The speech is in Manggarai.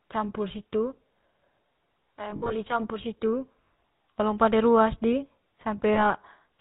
campur situ eme poli campur situ olong pande ruas di sampe